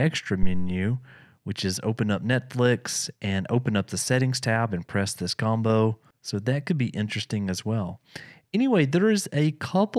extra menu, which is open up Netflix and open up the settings tab and press this combo. So that could be interesting as well. Anyway, there is a couple